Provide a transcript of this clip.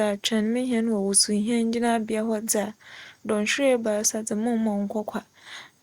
atweͻn me hɛn wͻ wusiw hɛn gyinabea hͻ dze a, dͻnhwer ebiasa dze me mma ͻnnkͻ kwa.